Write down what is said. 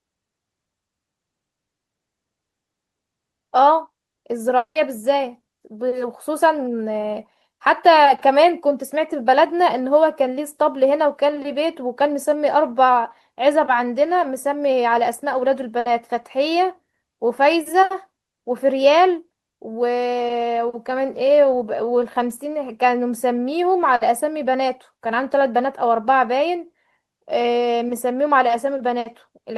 اه الزراعية بالذات ب- وخصوصا آه، حتى كمان كنت سمعت في بلدنا ان هو كان ليه اسطبل هنا وكان ليه بيت وكان مسمي اربع عزب عندنا مسمي على اسماء اولاده البنات فتحية وفايزة وفريال و... وكمان ايه وب... والخمسين كانوا مسميهم على اسامي بناته كان عنده ثلاث بنات او اربعة باين آه، مسميهم على اسامي بناته